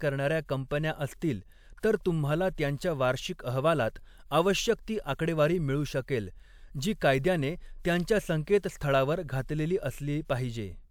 करणाऱ्या कंपन्या असतील, तर तुम्हाला त्यांच्या वार्षिक अहवालात आवश्यक ती आकडेवारी मिळू शकेल, जी कायद्याने त्यांच्या संकेतस्थळावर घातलेली असली पाहिजे.